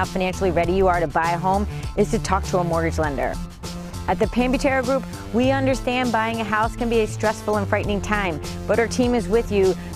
financially ready you are to buy a home is to talk to a mortgage lender. At the Pam Butera Group, we understand buying a house can be a stressful and frightening time, but our team is with you